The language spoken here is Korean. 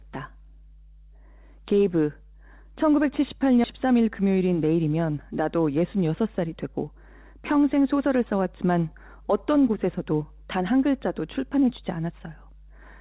게이브, 1978년 13일 금요일인 내일이면 나도 66살이 되고 평생 소설을 써왔지만 어떤 곳에서도 단 한 글자도 출판해주지 않았어요.